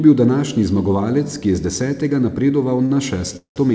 današnji zmagovalec, ki je z desetega napredoval na šesto